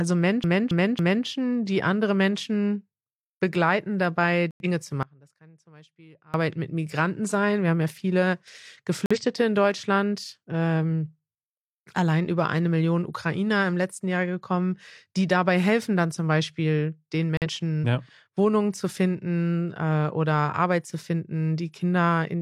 also Menschen, die andere Menschen begleiten dabei, Dinge zu machen. Arbeit mit Migranten sein. Wir haben ja viele Geflüchtete in Deutschland. Ähm, allein über eine Million Ukrainer im letzten Jahr gekommen, die dabei helfen, dann zum Beispiel den Menschen ja. Wohnungen zu finden äh, oder Arbeit zu finden, die Kinder in